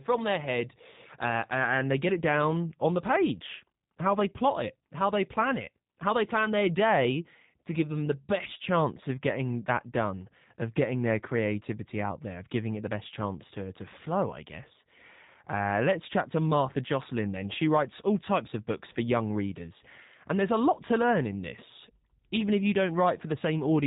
from their head uh, and they get it down on the page, how they plot it, how they plan it, how they plan their day to give them the best chance of getting that done, of getting their creativity out there, of giving it the best chance to, to flow, I guess. Uh, let's chat to Martha Jocelyn then. She writes all types of books for young readers. And there's a lot to learn in this. Even if you don't write for the same audience